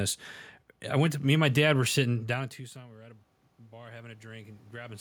this. I went to me and my dad were sitting down in Tucson. We were at a bar having a drink and grabbing